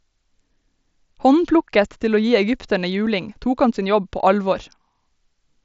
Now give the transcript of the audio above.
Håndplukket til å gi egypterne juling, tok han sin jobb på alvor.